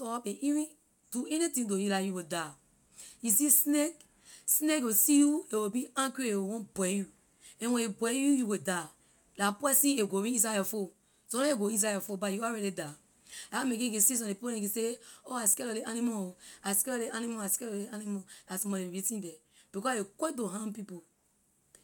up and even do anything to you la you will die you see snake, snake will see you a will be angry a will want bite you and when a bite you you will die la poison a going inside your foot so long a go inside your foot pah you already die la why make it you can see some of ley people neh ley can say oh I scare lor ley animal I scare lor ley animal I scare lor ley animal la some of ley reason the because ley quick to harm people